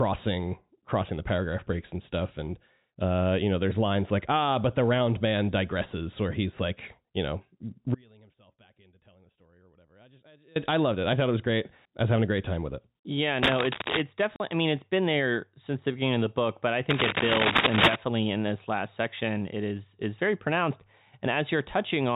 crossing crossing the paragraph breaks and stuff. And, uh, you know, there's lines like, ah, but the round man digresses, where he's like, you know, it, I loved it. I thought it was great. I was having a great time with it. Yeah, no, it's, it's definitely, I mean, it's been there since the beginning of the book, but I think it builds and definitely in this last section, it is, is very pronounced. And as you're touching